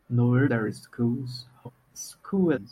Norwegian secondary schools "school elections".